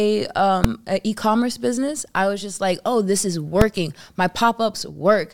a um e-commerce business, I was just like, "Oh, this is working. My pop-ups work.